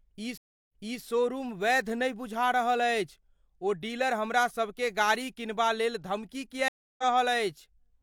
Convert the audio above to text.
ई showroom वैध नहि बुझा रहल अछि। ओ डीलर हमरा सभकेँ गाड़ी किनबालेल धमकी किएक रहल अछि?